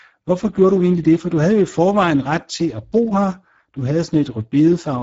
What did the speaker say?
Hvorfor gjorde du egentlig det? For du havde jo i forvejen ret til at bo her. Du havde sådan et rødbedefarvet